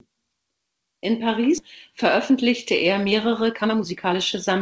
In Paris veröffentlichte er mehrere kammermusikalische